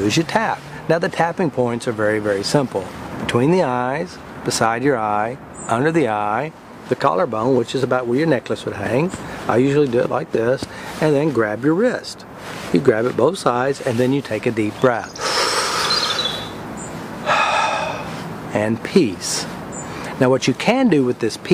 is you tap. Now the tapping points are very, very simple. Between the eyes, beside your eye, under the eye, the collarbone, which is about where your necklace would hang. I usually do it like this. And then grab your wrist. You grab it both sides and then you take a deep breath. And peace. Now what you can do with this